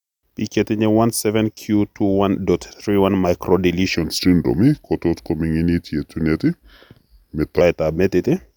Biik chetinye 17q21.31 microdeletion syndrome kotot komig'init yetunet, metoetab metit,